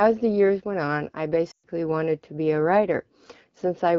As the years went on, I basically wanted to be a writer. Since I